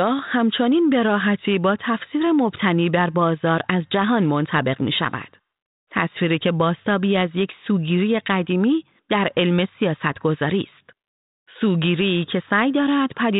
نگاه همچنین به راحتی با تفسیر مبتنی بر بازار از جهان منطبق می شود. تصویری که باستابی از یک سوگیری قدیمی در علم سیاست گذاری است. سوگیری که سعی دارد پدیده